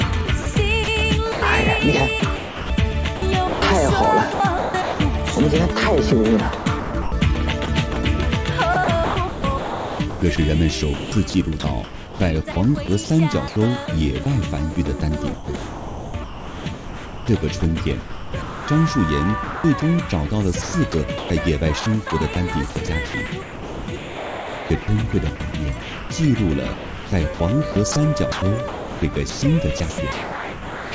哎呀，你看，太好了，我们今天太幸运了。这是人们首次记录到在黄河三角洲野外繁育的丹顶鹤。这个春天，张树岩最终找到了四个在野外生活的丹顶鹤家庭。这珍贵的画面记录了在黄河三角洲这个新的家园，小